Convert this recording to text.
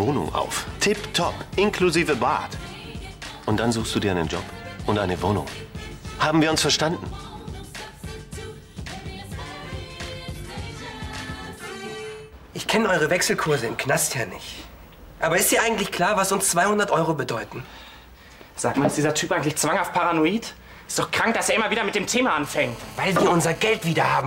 Wohnung auf. Tipptopp, inklusive Bad. Und dann suchst du dir einen Job und eine Wohnung. Haben wir uns verstanden? Ich kenne eure Wechselkurse im Knast ja nicht. Aber ist dir eigentlich klar, was uns 200 Euro bedeuten? Sag mal, ist dieser Typ eigentlich zwanghaft paranoid? Ist doch krank, dass er immer wieder mit dem Thema anfängt. Weil wir unser Geld wiederhaben